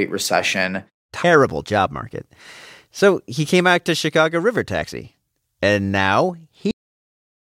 Recession. Terrible job market. So he came back to Chicago River Taxi, and now he's